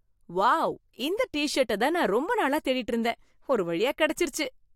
Wow! இந்த டி-ஷெட்ட தான் நான் ரொம்ப நாளா தேடிட்டு இருந்தேன். ஒருவழியா கெடச்சிருச்சு.